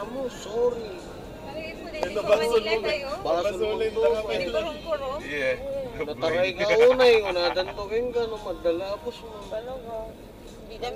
mo, sorry. Eh. Nabasun mo, basun mo ito. Eh, Kurong-kurong? Yeah. Nataray ka unay, eh. unadan to kayong gano'ng magdalapos mo. Talaga. Di damit